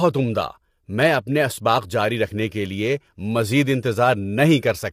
عمدہ! میں اپنے اسباق جاری رکھنے کے لیے مزید انتظار نہیں کر